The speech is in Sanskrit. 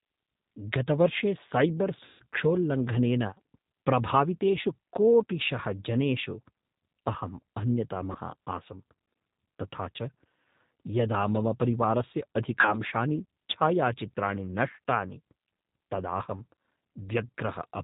गतवर्षे सैबर् सुरक्षोल्लङ्घनेन प्रभावितेषु कोटिशः जनेषु अहम् अन्यतमः आसं, तथा च यदा मम परिवारस्य अधिकांशानि छायाचित्राणि नष्टानि, तदाहं व्यग्रः अभवम्।